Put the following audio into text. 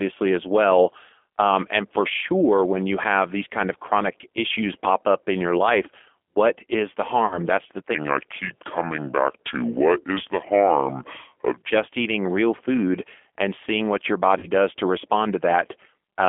obviously as well. Um, and for sure, when you have these kind of chronic issues pop up in your life, what is the harm? That's the thing I keep coming back to. What is the harm of just eating real food and seeing what your body does to respond to that? Uh,